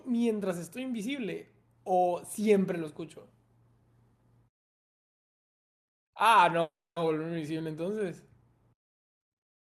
mientras estoy invisible. O siempre lo escucho. Ah, no, volver invisible entonces.